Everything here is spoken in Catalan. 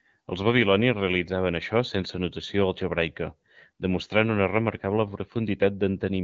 Els babilonis realitzaven això sense notació algebraica, demostrant una remarcable profunditat d'enteniment.